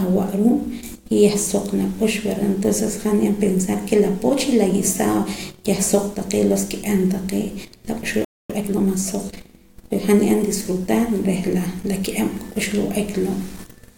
awaa' ruu' y yah suq nak'ux verda entonces ke han ni'an pensar ke la pooch y la guisado yah suq taqee' los kiab' taqee' lak 'uxb'al wa'ek loo' maas suq pero han ni'an disfrutar la ki'ab' k'uxb'al wa'ek loo'